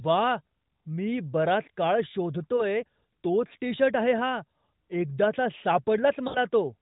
व्वा! मी बराच काळ शोधतोय तोच टी शर्ट आहे हा. एकदाचा सापडलाच मला तो.